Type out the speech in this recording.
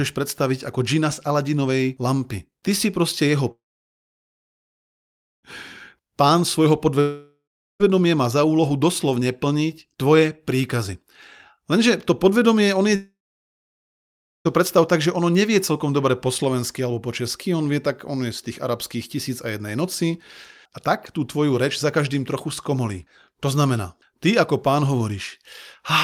môžeš predstaviť ako džina z Aladinovej lampy. Ty si proste jeho pán svojho podvedomia. podvedomie má za úlohu doslovne plniť tvoje príkazy. Lenže to podvedomie, on je predstav tak, že ono nevie celkom dobre po slovensky alebo po česky, on vie tak, on je z tých arabských tisíc a jednej noci, a tak tú tvoju reč za každým trochu skomolí. To znamená, ty ako pán hovoríš,